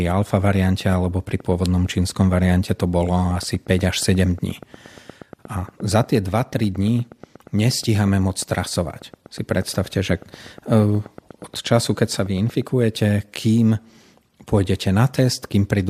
pri alfa variante alebo pri pôvodnom čínskom variante to bolo asi 5 až 7 dní. A za tie 2-3 dní nestíhame moc trasovať. Si predstavte, že eh, od času, keď sa vy infikujete, kým pôjdete na test, kým prídu